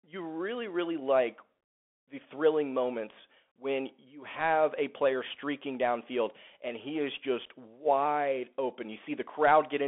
you really, really like the thrilling moments when you have a player streaking downfield and he is just wide open. You see the crowd get